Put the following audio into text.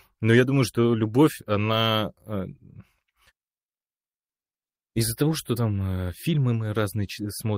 Но я думаю, что любовь, она... Э, из-за того, что там э, фильмы мы разные смотрим,